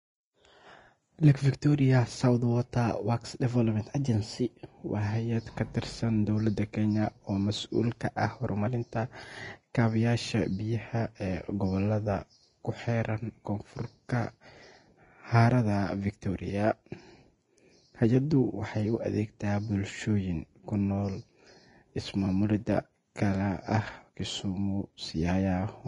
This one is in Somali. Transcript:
Lake Victoria South Water Works Development Agency waa hay’ad ka tirsan dowladda Kenya oo mas’uul ka ah horumarinta kaabayaasha biyaha ee gobollada ku xeeran Koonfurta harada Victoria. Hay’addu waxay u adeegtaa bulshooyin ku nool ismaamullada kala ah Kisumu, Siaya,